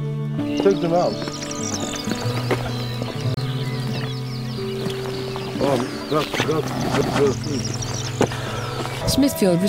Take them out. Oh, that's, that's, that's, Smithfield